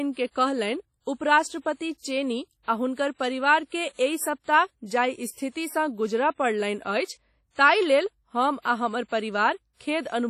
कहलनि 'उपराष्ट्रपति चेनी आ हुनकर परिवारकेँ एहि सप्ताह जाहि स्थितिसँ गुजरय पड़लनि अछि ताहि लेल हम आ हमर परिवार खेद